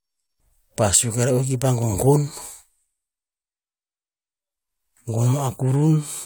Pa sue ke ra oer kir pa gogon, gonn ma kurum